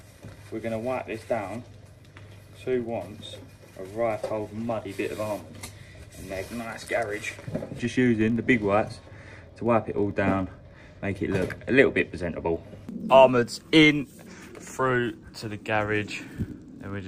we're going to wipe this down. two once a ripe old muddy bit of armoured in their nice garage? Just using the big whites to wipe it all down, make it look a little bit presentable. Armoureds in through to the garage. and we're